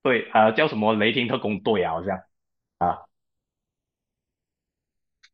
对，呃，叫什么《雷霆特工队》啊，好像。啊